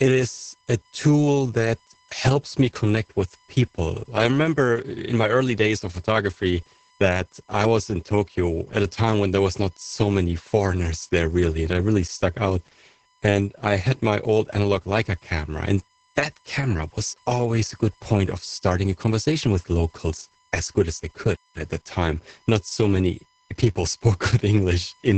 It is a tool that helps me connect with people. I remember in my early days of photography, that I was in Tokyo at a time when there was not so many foreigners there really, and I really stuck out. And I had my old analog Leica camera, and that camera was always a good point of starting a conversation with locals as good as they could at that time. Not so many people spoke good English in